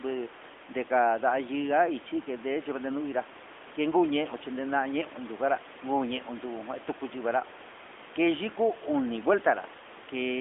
yuve'e, deka hiyinga dechike ndei ndejuvinrá en nguu ñe'e ndekan nguñe ndachinra dekunduñe tiku kunguenrá, ke yiko oni ngueltanrá